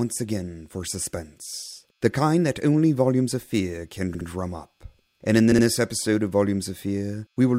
once again for suspense, the kind that only volumes of fear can drum up. And in this episode of Volumes of Fear, we will